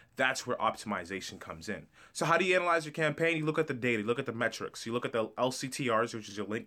that's where optimization comes in. So, how do you analyze your campaign? You look at the data, you look at the metrics, you look at the LCTRs, which is your link